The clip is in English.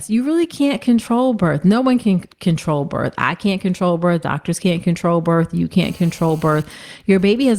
You really can't control birth. No one can control birth. I can't control birth. Doctors can't control birth. You can't control birth. Your baby has the